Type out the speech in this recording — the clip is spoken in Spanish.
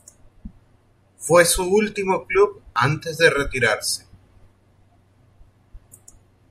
Fue su último club antes de retirarse.